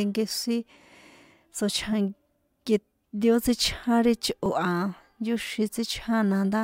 nkexrín tsochján nke ri ó tsíchján ri chꞌo a yóxin tsíchján na ndá